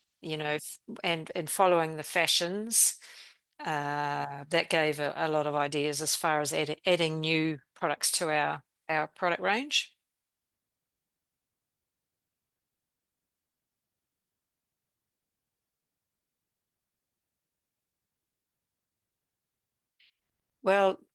you know, f- and and following the fashions. Uh, that gave a, a lot of ideas as far as add, adding new products to our our product range. Well,